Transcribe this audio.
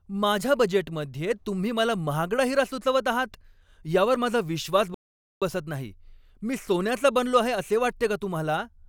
माझ्या बजेटमध्ये तुम्ही मला महागडा हिरा सुचवत आहात यावर माझा विश्वास बसत नाही! मी सोन्याचा बनलो आहे असे वाटते का तुम्हाला?